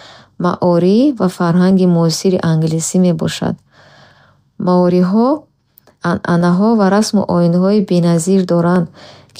маори ва фарҳанги муосири англисӣ мебошад. Маориҳо анъанаҳо ва расму оинҳои беназир доранд,